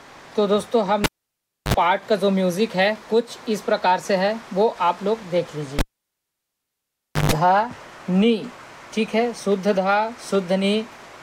तो दोस्तों हमने पार्ट का जो म्यूज़िक है कुछ इस प्रकार से है वो आप लोग देख लीजिए धा नी ठीक है शुद्ध धा शुद्ध नी